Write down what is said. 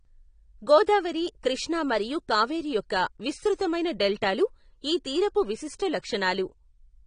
గోదావరి, కృష్ణా మరియు కావేరి యొక్క విస్తృతమైన డెల్టాలు ఈ తీరపు విశిష్ట లక్షణాలు.